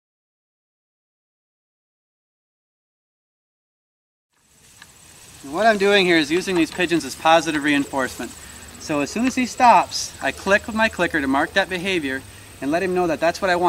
what I'm doing here is using these pigeons as positive reinforcement. So as soon as he stops, I click with my clicker to mark that behavior and let him know that that's what I wanted